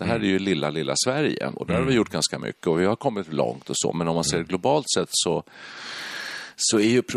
det här mm. är ju lilla, lilla Sverige. Och där mm. har vi mm. gjort ganska mycket och vi har kommit långt och så. Men om man ser det mm. globalt sett så, så är ju